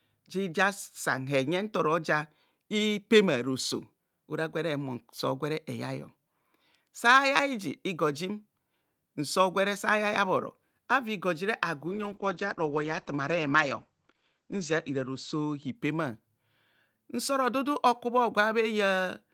jiso san heyen ntorogia ipema roso ora gwa lere humor nsor gwere mme yai sayai ji igor jim nso gwere sa yai abhovo ava igor jire agu nyon kwoja ro- woi atuma remai nzia ira roso hipema nsor odu du okubho gwa bheya